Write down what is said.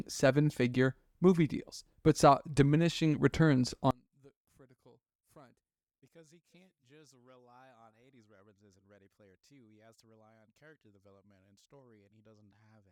seven figure movie deals, but saw diminishing returns on the critical front. Because he can't just rely on 80s references in Ready Player 2. He has to rely on character development and story, and he doesn't have